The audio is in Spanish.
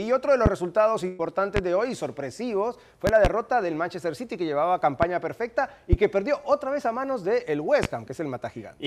Y otro de los resultados importantes de hoy, sorpresivos, fue la derrota del Manchester City que llevaba campaña perfecta y que perdió otra vez a manos del West Ham, que es el matagigante.